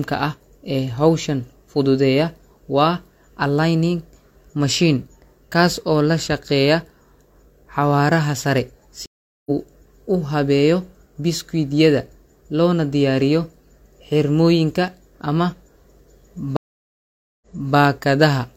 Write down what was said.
ah ee hawshan fududeeya waa aligning machine, kaas oo la shaqeeya xawaaraha sare si uu u habeeyo biscuit-yada loona diyaariyo xirmooyinka ama baakadaha.